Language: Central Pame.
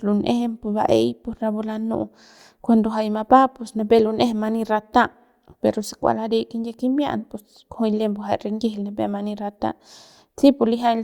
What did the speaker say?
lun'ejem pu ba'ey pus rapu lanu'u cuando jay mapa pus nipep lun'ejem mani rata'a pero si kua lare kinyie kimbia'an pus kujuy lembu jay rinyijil nipep mani rata'a si pu lijiañ